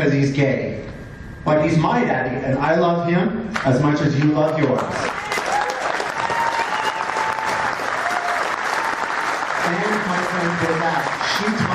he's gay. But he's my daddy, and I love him as much as you love yours. Anne Conklin did that. She